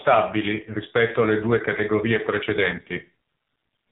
stabili rispetto alle due categorie precedenti.